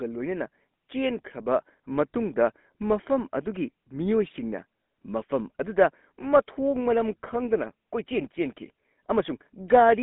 ꯂꯣꯏꯅꯅ ꯆꯦꯟꯈ꯭ꯔꯕ ꯃꯇꯨꯡꯗ ꯃꯐꯝ ꯑꯗꯨꯒꯤ ꯃꯤꯑꯣꯏꯁꯤꯡꯅ ꯃꯐꯝ ꯑꯗꯨꯗ ꯃꯊꯣꯡ-ꯃꯔꯝ ꯈꯪꯗꯅ ꯀꯣꯏꯆꯦꯟ-ꯆꯦꯟꯈꯤ ꯑꯃꯁꯨꯡ